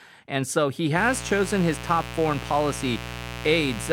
And so he has chosen his top foreign policy aides.